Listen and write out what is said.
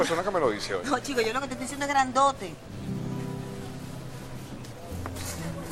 persona que me lo dice hoy. No, chico, yo lo que te estoy diciendo es grandote.